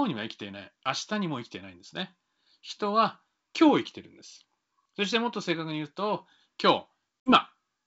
は生きていない。明日にも生きていないんですね。人は今日生きてるんです。そしてもっと正確に言うと、今日、今、